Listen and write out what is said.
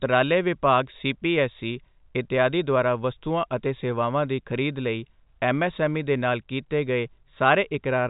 ਮੰਤਰਾਲੇ ਵਿਭਾਗ ਸੀਪੀਐੱਸਈ, ਇਤਆਦਿ ਦੁਆਰਾ ਵਸਤੂਆਂ ਅਤੇ ਸੇਵਾਵਾਂ ਦੀ ਖਰੀਦ ਲਈ ਐੱਮਐੱਸਐੱਮਈ ਦੇ ਨਾਲ ਕੀਤੇ ਗਏ ਸਾਰੇ ਇਕਰਾਰਨਾਮੇ